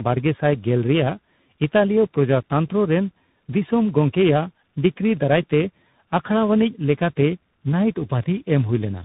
ᱵᱟᱨᱜᱮᱥᱟᱭ ᱜᱮᱞ ᱼᱨᱮᱭᱟᱜ ᱤᱛᱟᱞᱤᱭᱚ ᱯᱨᱚᱡᱟᱛᱚᱱᱛᱨᱚ ᱨᱮᱱ ᱫᱤᱥᱚᱢ ᱜᱚᱢᱠᱮᱭᱟᱜ ᱰᱤᱠᱨᱤ ᱫᱟᱨᱟᱭᱛᱮ ᱟᱠᱷᱲᱟᱣᱟᱱᱤᱡ ᱞᱮᱠᱟᱛᱮ ᱱᱟᱭᱤᱴ ᱩᱯᱟᱫᱷᱤ ᱮᱢ ᱦᱩᱭᱞᱮᱱᱟ ᱾